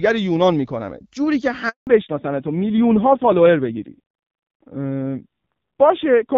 یونان میکنم جوری که همه بشناسن تو میلیون ها فالوور بگیری باشه